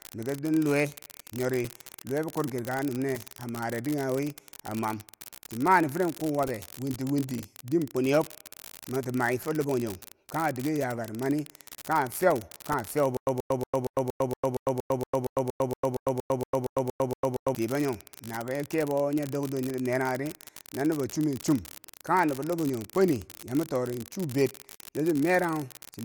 miki din loye nyeri loye bi kwur kirka numne amare dike kanghe wi a nam. cin mani firen ku wabe winti winti dim kweni yob miti mai for labangjong kanghe diker yarka mani kanghe fiyau kanghe fiyaubo tibo nyo naki kebowo nyo duk dor nye ki maraghe ri nubo chomeu chum kanghe nubo lobangjong kweni yamitori chuu ber ya chinmirawo